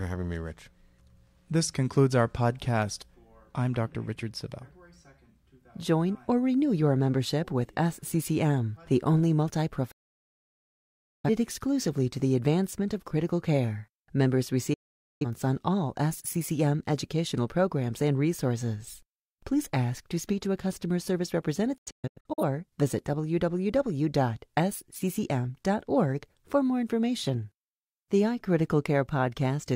having me, Rich. This concludes our podcast. I'm Dr. Richard Savell. Join or renew your membership with SCCM, the only multi professional exclusively to the advancement of critical care. Members receive discounts on all SCCM educational programs and resources. Please ask to speak to a customer service representative or visit www.sccm.org for more information. The iCritical Care podcast